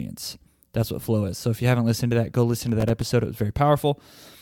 That's what flow is. So if you haven't listened to that, go listen to that episode. It was very powerful.